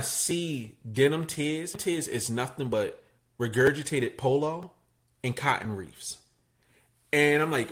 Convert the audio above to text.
see denim tears, tears is nothing but regurgitated polo and cotton wreaths. And I'm like,